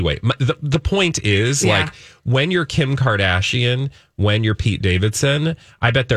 anyway, the, the point is yeah. like when you're Kim Kardashian, when you're Pete Davidson, I bet there